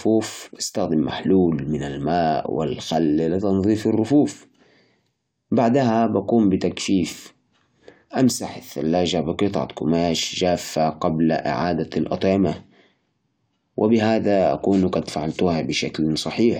و خل. وامسح الأرفف والجدران بقطعه قماش. لو في بقعة صعبة، يمكن تستخدم صودا خبز. بعد ما تخلص، نظف الأدراج وحط كل شيء مرتب. ورجع الثلاجة للكهرباء. تأكد إنك تتخلص من كل الأكل المنتهي.